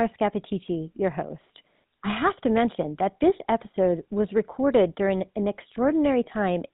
Scappaticci, your host. I have to mention that this episode was recorded during an extraordinary time